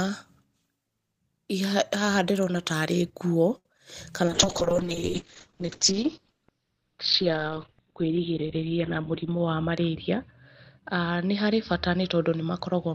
haha ndĩrona ta arĩ nguo kana tokorwo nĩ, neti, cia kwĩgĩrĩrĩria na mũrimũ wa Marĩria[aah]nĩ harĩ baata tondũ nĩ makoragwo